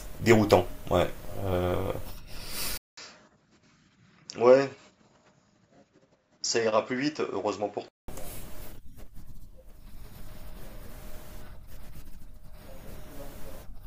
déroutant. Ouais. Euh, Ouais, ça ira plus vite, heureusement pour toi.